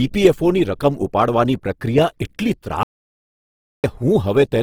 ઇ.પી.એફ.ઓ.ની રકમ ઉપાડવાની પ્રક્રિયા એટલી ત્રાસદાયક કે હું હવે